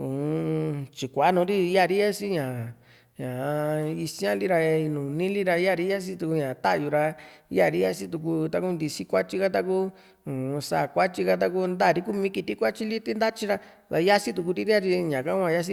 uu-m kuanu ri íyari yasi ña ñá´a isíali ra nunili ra yari yasi tuku ña ta´yu ra yari yasi tuku taku ntisi kuatyili ka taku u-m sáa kuatyili ka taku nta kumii kiti kuatyili ra ta yasiituri ri´ka ñaka hua yasi